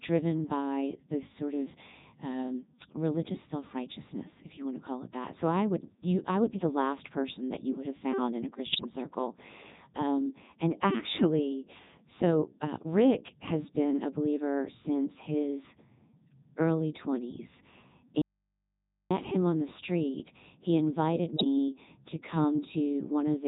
driven by this sort of um, religious self-righteousness, if you want to call it that. So I would you I would be the last person that you would have found in a Christian circle, um, and actually, so uh, Rick has been a believer since his early twenties. met him on the street, he invited me to come to one of